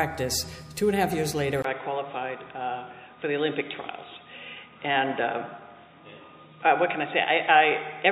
practice, two and a half years later, I qualified uh, for the Olympic trials. And uh, uh, what can I say? I, I,